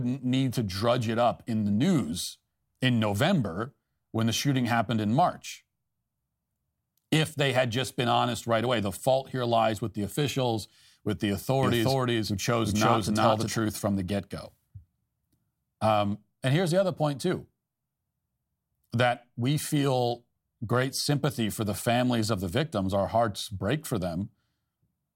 need to drudge it up in the news in November when the shooting happened in March. If they had just been honest right away, the fault here lies with the officials, with the authorities who chose not to tell the truth from the get go. Um, and here's the other point, too that we feel great sympathy for the families of the victims, our hearts break for them.